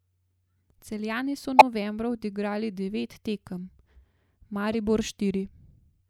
Celjani so novembra odigrali devet tekem, Maribor štiri.